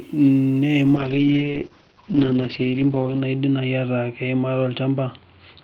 neimaa akeyie nena siaiitin akeyie naidimi ataa keimori tolshamba